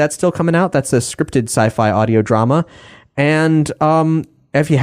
that's still coming out. That's a scripted sci-fi audio drama. And um, if you